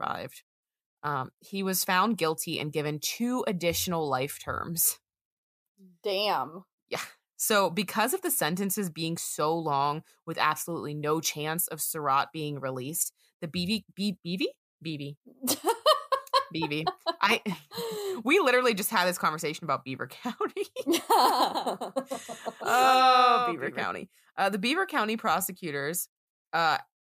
survived. Um, he was found guilty and given two additional life terms. Damn. Yeah. So, because of the sentences being so long with absolutely no chance of Surratt being released, the BB BB BB. BB. Beaver, I we literally just had this conversation about Beaver County. oh, Beaver County. Uh, the Beaver County prosecutors uh,